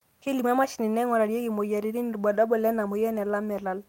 kelimu emashini naingurarieki imoyiaritin irbulabol lena moyian e Lamellar